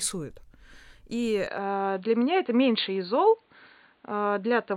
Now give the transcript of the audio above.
рисуют. И э, для меня это меньше изол для